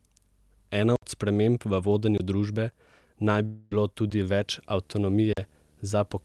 Ena od sprememb v vodenju družbe naj bilo tudi več avtonomije za pokrajinske